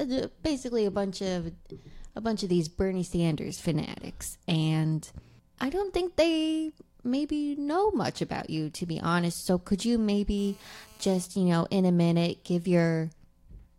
uh, basically a bunch of a bunch of these Bernie Sanders fanatics, and I don't think they maybe know much about you to be honest. So could you maybe just you know in a minute give your